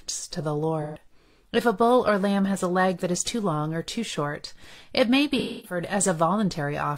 to the Lord. If a bull or lamb has a leg that is too long or too short, it may be as a voluntary